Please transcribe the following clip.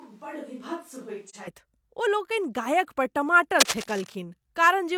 बड्ड वीभत्स होएत छथि। ओ लोकनि गायक पर टमाटर फेंकलखीन कारण जे